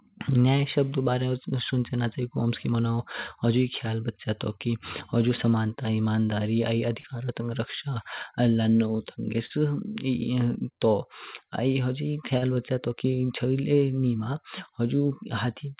न्याय शब्दु बारे सुनचहन च्यिकु ओम्सकी मोनाओ हुजुई ख्याल बछ्य तो कि ह्जु समनता, इमानधारी, आइ अधिकारो तांग रक्शा लानो तांगेस तो। आइ हुजुई ख्याल बछ्य तो कि छ् लय निम